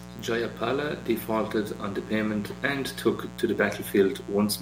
Jayapala defaulted on the payment and took to the battlefield once